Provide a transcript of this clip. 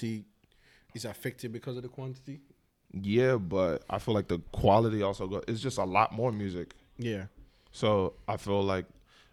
is affected because of the quantity? Yeah, but I feel like the quality also go. It's just a lot more music. Yeah. So I feel like